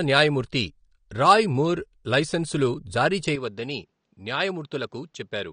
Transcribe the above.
న్యాయమూర్తి Roy Moore లైసెన్సులు జారీ చేయవద్దని న్యాయమూర్తులకు చెప్పారు.